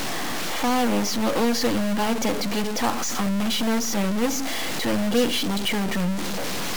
fathers were also invited to give talks on National Service to engage the children